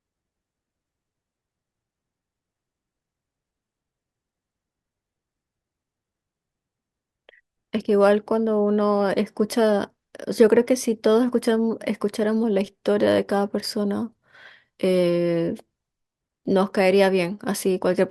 Es que igual cuando uno escucha, yo creo que si todos escucham- escucháramos la historia de cada persona, eh, nos caería bien, así cualquier